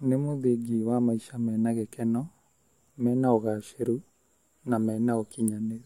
Nĩ mũthingi wa maica mena gĩkeno, mena ũgacĩru na mena ũkinyanĩru